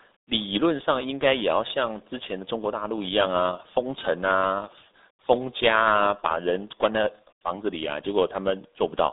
理论上应该也要像之前的中国大陆一样啊，封城啊、封家啊，把人关在房子里啊。结果他们做不到，